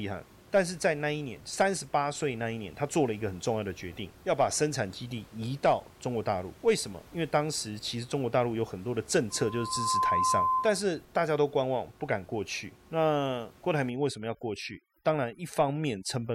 厉害。但是在那一年，三十八岁那一年，他做了一个很重要的决定，要把生产基地移到中国大陆。为什么？因为当时其实中国大陆有很多的政策就是支持台商，但是大家都观望，不敢过去。那郭台铭为什么要过去？当然，一方面成本